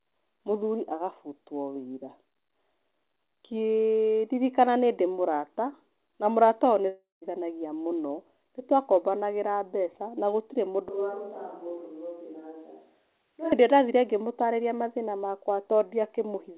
mũthuri agabutwo wĩra. Ngĩririkana nĩ ndĩ mũrata na mũrata ũyũ nĩ tũteithanagia mũno, nĩ twakombanagĩra mbeca na gũtirĩ warutaga mũndũ ũrĩa ũngĩ nanja. No hĩndĩ ĩrĩa ndathire ngĩmũtarĩria mathĩna makwa tondũ ndiakĩmũhithaga,